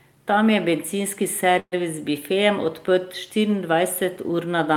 Tam je bencinski servis z bifejem odprt štiriindvajset ur na